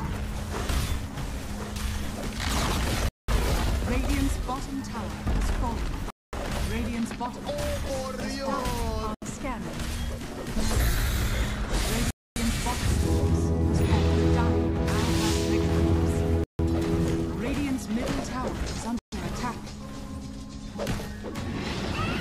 Radiant's bottom tower has fallen. Radiant's bottom oh, por Dios. tower are scanning. Radiant's bottom walls